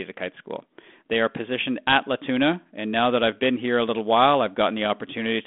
Kite School. They are positioned at Latuna, and now that I've been here a little while, I've gotten the opportunity to